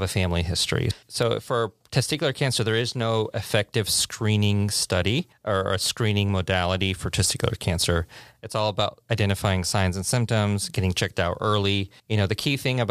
a family history. So for testicular cancer, there is no effective screening study or a screening modality for testicular cancer. It's all about identifying signs and symptoms, getting checked out early. You know, the key thing